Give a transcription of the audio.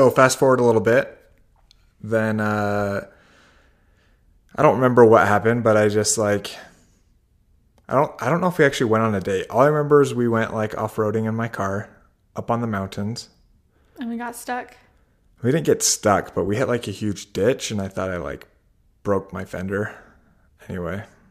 fast forward a little bit, then uh, I don't remember what happened, but I just like. I don't. I don't know if we actually went on a date. All I remember is we went like off roading in my car up on the mountains. And we got stuck. We didn't get stuck, but we hit like a huge ditch, and I thought I like broke my fender. Anyway,